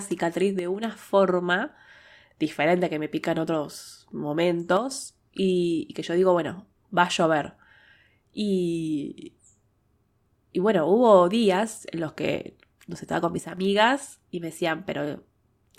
cicatriz de una forma diferente que me pica en otros momentos y, que yo digo, bueno, va a llover. Y, y bueno, hubo días en los que nos estaba con mis amigas y me decían, pero